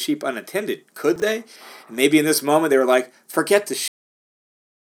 sheep unattended, could they? And maybe in this moment they were like, forget the sheep,